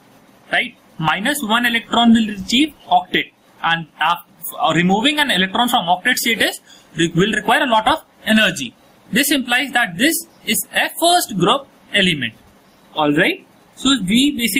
right? minus one electron will achieve octet and after, uh, removing an electron from octet state is will require a lot of energy. This implies that this is a first group element. Alright. So we basically